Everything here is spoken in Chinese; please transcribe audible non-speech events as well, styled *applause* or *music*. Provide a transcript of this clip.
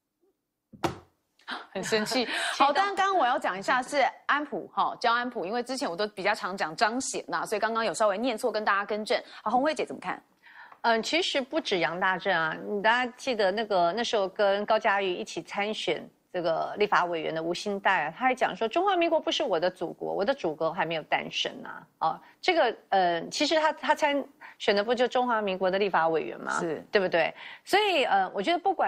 *laughs* 很生气。*laughs* 好，但刚刚我要讲一下是安普哈，焦安普，因为之前我都比较常讲彰显呐，所以刚刚有稍微念错，跟大家更正。好，红慧姐怎么看？嗯，其实不止杨大正啊，大家记得那个那时候跟高嘉瑜一起参选。这个立法委员的吴兴代啊，他还讲说：“中华民国不是我的祖国，我的祖国还没有诞生呐！”哦，这个呃，其实他他参选的不就中华民国的立法委员吗？是，对不对？所以呃，我觉得不管